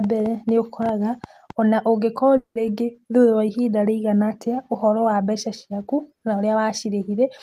mbere nĩ ũkoraga ona ũngĩkorio rĩngĩ thutha wa ihinda rĩigana atĩa, ũhoro wa mbeca ciaku, na ũrĩa wacirĩhire,